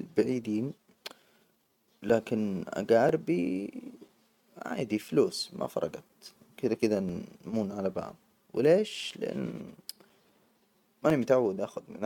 البعيدين. لكن أجاربي عادي، فلوس ما فرقت كده- كده نمون على بعض، وليش؟ لأن. ماني متعود آخذ من